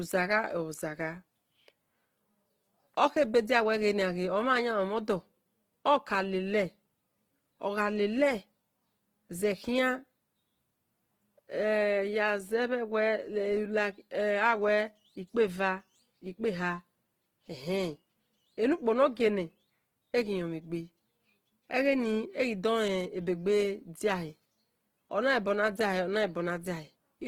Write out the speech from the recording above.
sagha o̱ zagha okhebe dia wel ghe omhan yan lonmhen dor oka lele ogha lele zekhia yaze awel kpe va kpe har ehen enu kpo noghe ne eghi lomhe gbe egheni eghi dolen gbe gbe diahe ona lebona diahe ona len borna diahe